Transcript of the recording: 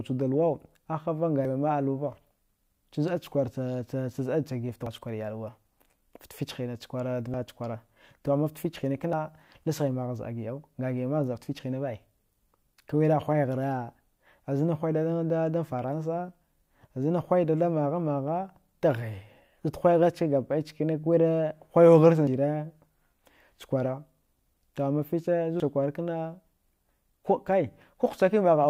luwaw ahava narayuwama. aluwava chaza. a chakwar giɗaluwa chakwar chaza. a cha gidɗaftaghua ayalawa, fta fich hina chakwara to amma ftafich hinakana dasghimaha zɗa giɗaw nga diɗa maɗ zɗaftfich hinavaɗai kuwira ahuighara azna huidadan faransa, azna huidada maghamagha, daghin zud huighir chikine gabɗai chine kuwire huayukgharchan sire chakwara to amma fiche zuchchakwar kana kokaiko huchakimagha